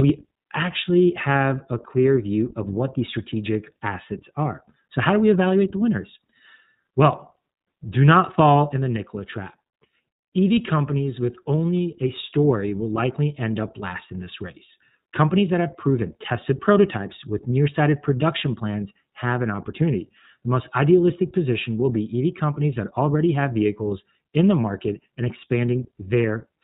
we actually have a clear view of what these strategic assets are. So, how do we evaluate the winners? Well, do not fall in the Nikola trap. EV companies with only a story will likely end up last in this race. Companies that have proven tested prototypes with nearsighted production plans have an opportunity. The most idealistic position will be EV companies that already have vehicles in the market and expanding their